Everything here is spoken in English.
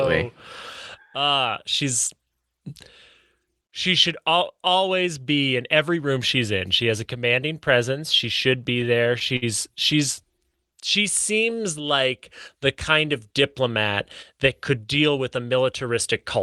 absolutely. so uh she's she should al- always be in every room she's in. She has a commanding presence. She should be there. She's she's she seems like the kind of diplomat that could deal with a militaristic